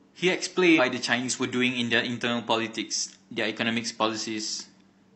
he explained why the Chinese were doing in their internal politics their economic policies